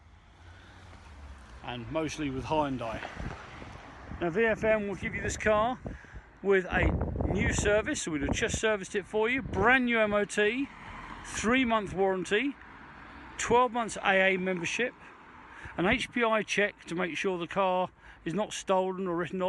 And mostly with Hyundai. Now VFM will give you this car with a new service, so we'd have just serviced it for you, brand new MOT, three month warranty, 12 months AA membership, an HPI check to make sure the car is not stolen or written